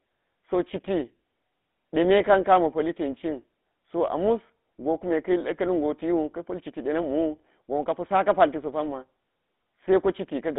so citi ɗeme ka̱nka̱n ama̱ pa̱li tenan so musgwo kayil kalu gotiwu ka̱pa̱l citi dena̱mwu gongwo ka̱ho sa̱ka̱ pa̱lti so panma̱ sa̱iko citi ka